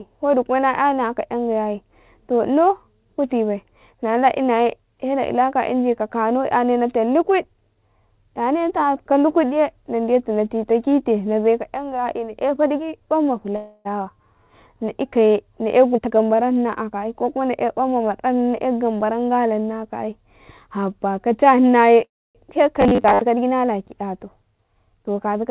to inan kuti bni nala inaye se na ula ''yasu ''yane take lukuite na zeka dan ya'e na e f dgid kwanma fulawana ikaye na e gunta gam baranhnau akayi ko kuma na e kwanma mar danhnau na e gambaran gala a kayi ote kacha hnaye he kali katika gida nala gidatau to kakali